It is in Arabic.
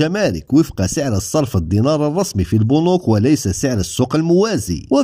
الجمارك وفق سعر الصرف الدينار الرسمي في البنوك وليس سعر السوق الموازي